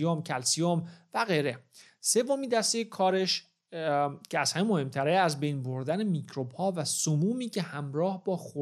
کلسیوم و غیره سومی دسته کارش که از همه مهمتره از بین بردن میکروب ها و سمومی که همراه با